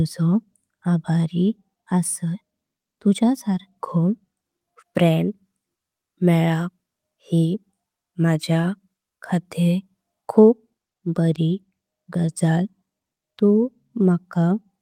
तुजो आभारि असय तुज्या सर्खो फ्रेंड मेलप। ही माझ्या खातीर खूप बरी गजल तु मका